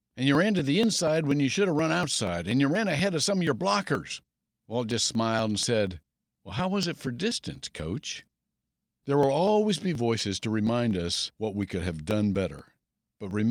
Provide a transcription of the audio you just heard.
and you ran to the inside when you should have run outside, and you ran ahead of some of your blockers. Walt just smiled and said, Well, how was it for distance, coach? There will always be voices to remind us what we could have done better. But